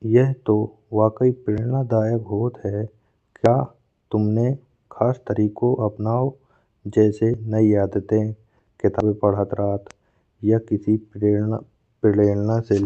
यह तो वाकई प्रेरणादायक होत है क्या तुमने खास तरीकों अपनाओ जैसे नयी आदतें किताबें पढ़त रहत। या किसी प्रेरणा से